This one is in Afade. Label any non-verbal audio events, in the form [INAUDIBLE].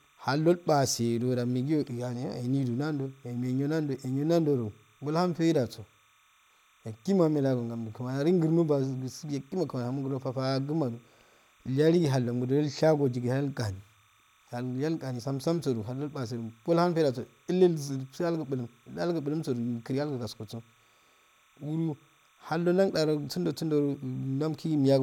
holddo ilpase soda meguyo yani enigo naldo megi eni naldo piilhan faidaso yagwna arehelaga ngamddu kmani ahaon ungurnno bass gus gusu yaguma kmani ahaon ngurnuo faguma faguma do ilyagogi hali gurko ilshago do hall ganidu hall yal gani tsam tsam sodo halldo ilpase llbahun faidaso ille itisu iltu algu buluki go du ilku kasko so du [HESITATION] budu haldo llandodusuudu sudo ndum kil yagi